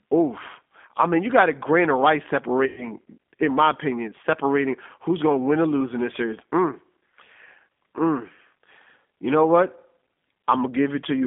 oof. I mean, you got a grain of rice separating, in my opinion, separating who's going to win or lose in this series. Mm. Mm. You know what? I'm going to give it to you